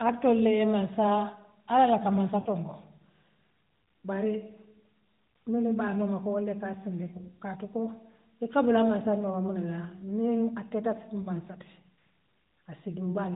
Atool lee mansaa allah laka mansa boŋ baree mini ibaa anoma fo wool lekaa sindi kaatu kuŋ ika bula mansaa torondoo dadaa niŋ aketa mansa ti assi doobaal